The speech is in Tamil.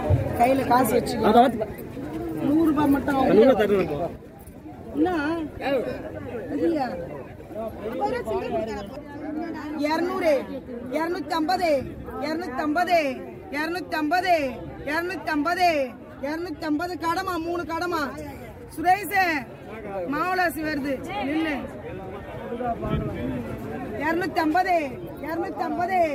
கையில காசு வச்சு நூறு ரூபாய் மட்டும் இரநூறு இரநூத்தி ஐம்பது இரநூத்தி ஐம்பது இரநூத்தி ஐம்பது இரநூத்தி கடமா மூணு கடமா சுரேஷ் மாவளாசி வருது நில்லு இரநூத்தி ஐம்பது இரநூத்தி ஐம்பது